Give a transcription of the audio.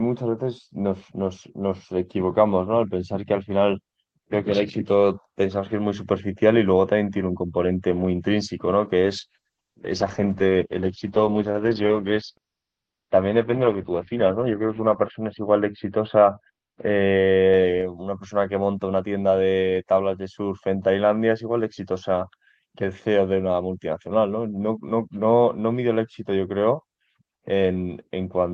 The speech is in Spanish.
muchas veces nos, nos, nos equivocamos, ¿no? Al pensar que al final creo que el éxito pensamos que es muy superficial y luego también tiene un componente muy intrínseco, ¿no? Que es esa gente, el éxito muchas veces yo creo que es También depende de lo que tú definas, ¿no? Yo creo que una persona es igual de exitosa, eh, una persona que monta una tienda de tablas de surf en Tailandia es igual de exitosa que el CEO de una multinacional, ¿no? No, no, no, no mido el éxito, yo creo, en, en